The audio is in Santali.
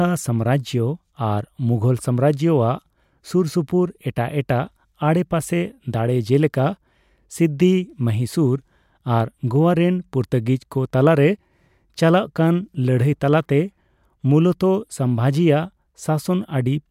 ᱥᱟᱢᱨᱟᱡᱽ ᱟᱨ ᱢᱩᱜᱷᱚᱞ ᱥᱟᱢᱨᱟᱡᱽ ᱟᱜ ᱥᱩᱨᱥᱩᱯᱩᱨ ᱮᱴᱟᱜ ᱮᱴᱟᱜ ᱟᱰᱮᱯᱟᱥᱮ ᱫᱟᱲᱮ ᱡᱮᱞᱮᱠᱟ ᱥᱤᱫᱫᱤ, ᱢᱚᱦᱤᱥᱩᱨ ᱟᱨ ᱜᱚᱣᱟ ᱨᱮᱱ ᱯᱚᱨᱛᱩᱜᱤᱡ ᱠᱚ ᱛᱟᱞᱟᱨᱮ ᱪᱟᱞᱟᱜ ᱠᱟᱱ ᱞᱟᱹᱲᱦᱟᱹᱭ ᱛᱟᱞᱟᱛᱮ ᱢᱩᱞᱚᱛᱚ ᱥᱚᱸᱵᱷᱟᱡᱤ ᱟᱜ ᱥᱟᱥᱚᱱ ᱟᱹᱰᱤ